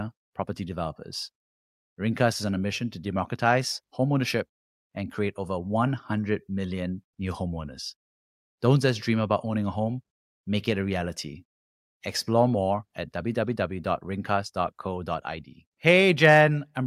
property developers. Ringkas is on a mission to democratize homeownership and create over 100 million new homeowners. Don't just dream about owning a home, make it a reality. Explore more at www.ringkas.co.id. Hey, Jen, I'm